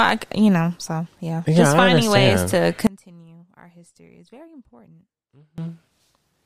I, you know, so yeah, yeah just I finding understand. ways to Mm-hmm.